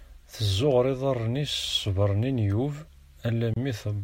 Teẓuɣer iḍaren-is s sber-nni n Yub alammi i tewweḍ